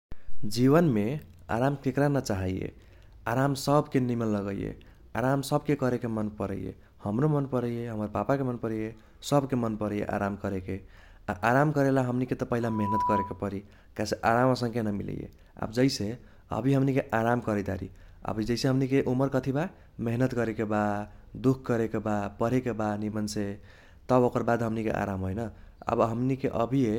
जीवनमे आराम केक्रा न चाहैये, आराम सबके निमन लगैये । आराम सबके करेके मन परैये । हम्रो मन परैये, हमर पापाके मन परैये सबके मन परैये आराम करेके । आ आराम करेला हमनीके त पहिला मिहीनेत करेके परि काहेसे आराम असंके न मिलैये। आ जैसे अभी हमनीके आराम करैतारी अभी जैसे हमनीके उमर कथी बा मिहीनेत करेके बा, दुख करेके बा, पढेके बा निमन से तब ओकर बाद हमनीके आराम होइ न । आब हमनीके अभिये